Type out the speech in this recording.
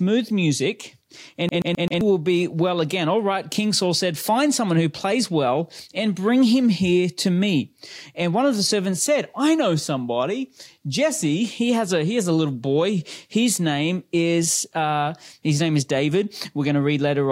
smooth music and will be well again. All right, King Saul said, Find someone who plays well and bring him here to me. And one of the servants said, I know somebody. Jesse, he has a he has a little boy. His name is uh, his name is David. We're going to read later